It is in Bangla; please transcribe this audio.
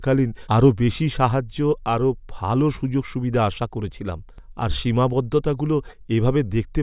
থাকাকালীন আরও বেশি সাহায্য আর আরও ভালো সুযোগ সুবিধা আশা করেছিলাম, আর সীমাবদ্ধতাগুলো এভাবে দেখতে